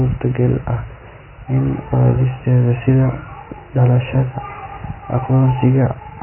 suurto gal ah in codsiyada sida dhalashada, aqoonsiga,